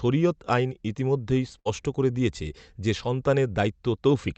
শরিয়ত আইন ইতিমধ্যেই স্পষ্ট করে দিয়েছে যে সন্তানের দায়িত্ব তৌফিকের